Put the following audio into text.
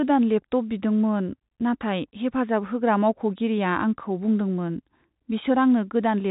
गोदान लेपटप बिदोंमोन, नाथाय हेफाजाब होग्रा मावख'गिरिआ आंखौ बुंदोंमोन बिसोर आंनो गोदान